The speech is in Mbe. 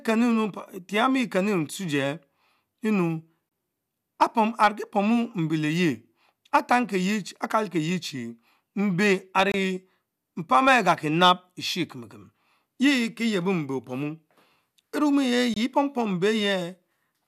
kemu teh amie ekenm nõuje enku arikie mbe leh tel ave kalkie pomu we chie mbe arie mpamehh igarki na eshich exigh Ekemekem tea kie yeво тве erunnich yie epom pom mbeten,